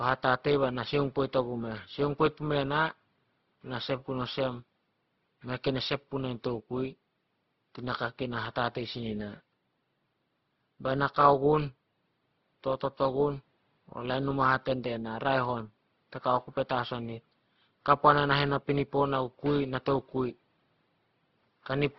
hatatei be na sioung poit agumeh. Sioung poit pume na, be na sep gun olsem, mei ken e sep puna tokui tin naka kei na hatatei sin ina. Ba na kao gun totot ogun, Lain numa hate die na, raeh on ta kao ku petas onit. Ka puana nahen napinip, na ku kui na tokui. Kani